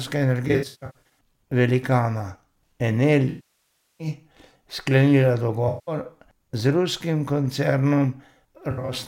energetska velikana Enel sklenila dogovor z ruskim koncernom Rosnef.